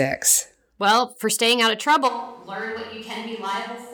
six. Well, for staying out of trouble, learn what you can be liable for